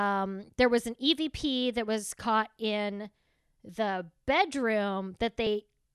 um, there was an EVP that was caught in the bedroom that they